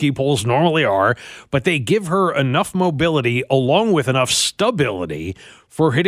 poles normally are, but they give her enough mobility along with enough stability for